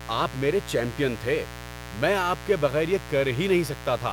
آپ میرے چیمپئن تھے! میں آپ کے بغیر یہ کر ہی نہیں سکتا تھا۔